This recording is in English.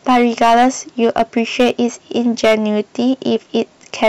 but regardless you'd appreciate its ingenuity if it can